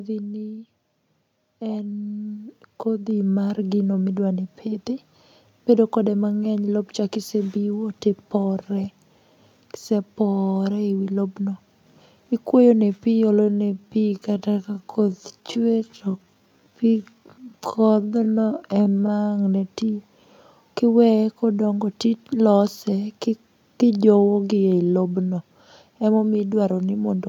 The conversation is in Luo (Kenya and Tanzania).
Kodhi ni en kodhi mar gino ma idwa ni ipidhi. Ibedo kode mang'eng lobcha kiseriwo to ipore. Kisepore e wi lobno, ikwoyo ne pi, iolo ne pi, kata ka koth chwe, to pi kothno emang ne ti, Kiwee kodongo to ilose, ki kijowo gi lobno. Ema omiyo idwaro ni mondo